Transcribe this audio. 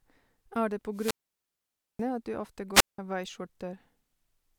Er det på at du ofte hawaiiskjorter?